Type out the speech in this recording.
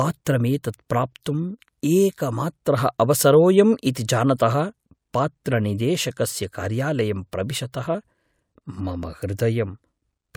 पात्रमेतत् प्राप्तुम् एकमात्रः अवसरोयम् इति जानतः पात्रनिदेशकस्य कार्यालयं प्रविशतः मम हृदयं